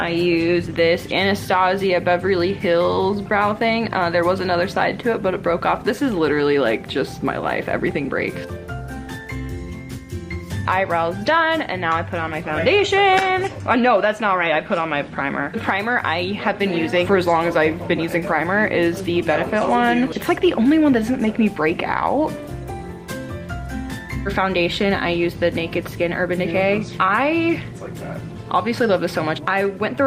I use this Anastasia Beverly Hills brow thing. Uh, there was another side to it, but it broke off. This is literally like just my life. Everything breaks eyebrows done and now I put on my foundation. Oh, no, that's not right. I put on my primer. The primer I have been using for as long as I've been using primer is the Benefit one. It's like the only one that doesn't make me break out. For foundation, I use the Naked Skin Urban Decay. I obviously love this so much. I went through